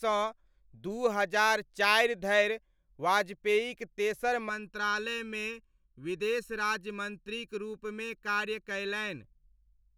सँ दू हजार चारि धरि वाजपेयीक तेसर मन्त्रालयमे विदेश राज्य मन्त्रीक रूपमे कार्य कयलनि।